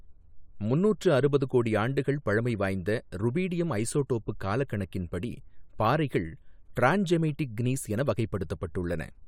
முநூற்று அறுபது கோடி ஆண்டுகள் பழமை வாய்ந்த, ருபீடியம் ஐசோடோப்புக் காலக்கணிப்பின்படி, பாறைகள் டிராண்ட்ஜெமெய்டிக் க்னீஸ் என வகைப்படுத்தப்பட்டுள்ளன.